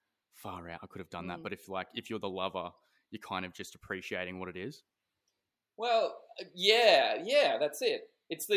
far out, I could have done that. Mm. But if like if you're the lover, you're kind of just appreciating what it is. Well, uh, yeah, yeah, that's it. It's the,